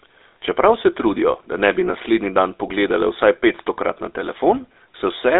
Čeprav se trudijo, da ne bi naslednji dan pogledale vsaj petstokrat na telefon, se vseeno